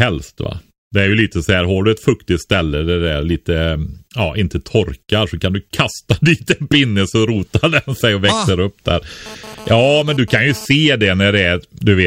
helst. Va? Det är ju lite så här, har du ett fuktigt ställe där det är lite, ja, inte torkar så kan du kasta dit en pinne så rotar den sig och växer ah. upp där. Ja, men du kan ju se det när det är, du